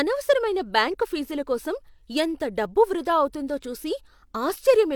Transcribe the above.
అనవసరమైన బ్యాంకు ఫీజుల కోసం ఎంత డబ్బు వృధా అవుతోందో చూసి ఆశ్చర్యమేస్తోంది.